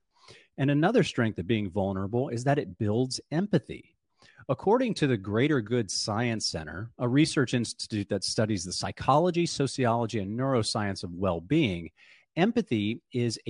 And another strength of being vulnerable is that it builds empathy. According to the Greater Good Science Center, a research institute that studies the psychology, sociology, and neuroscience of well being, Empathy is